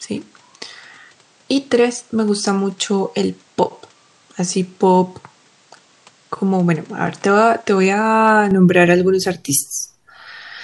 ¿sí? Y tres, me gusta mucho el pop. Así pop como, bueno, a ver, te voy a, te voy a nombrar algunos artistas.